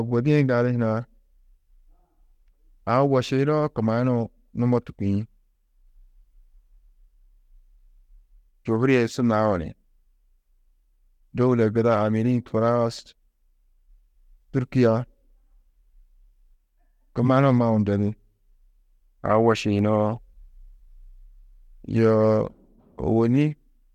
gudi-ĩ gali hunã aũ wošiyunoo kumanuũ numo tûkiĩ, čôhure he su naũ ni, dôula guda Amerîk, Hurãs, Tûrkia, kumanuũ maũ ndedi, aũ wošiyunoo, yoo ôwonni,